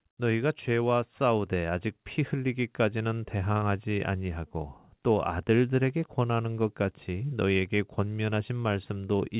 너희가 죄와 싸우되 아직 피 흘리기까지는 대항하지 아니하고 또 아들들에게 권하는 것 같이 너희에게 권면하신 말씀도